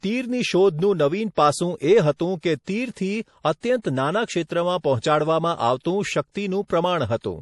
તીરની શોધનું નવીન પાસું એ હતું કે તીરથી અત્યંત નાના ક્ષેત્રમાં પહોંચાડવામાં આવતું શક્તિનું પ્રમાણ હતું.